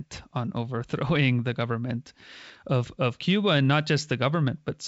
on overthrowing the government of, of Cuba and not just the government, but